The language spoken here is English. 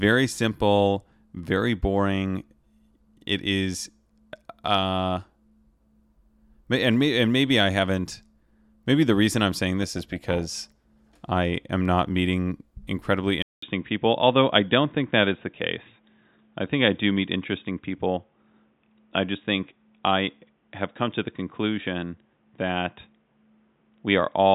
very simple very boring it is uh, and me, and maybe I haven't. Maybe the reason I'm saying this is because I am not meeting incredibly interesting people. Although I don't think that is the case. I think I do meet interesting people. I just think I have come to the conclusion that we are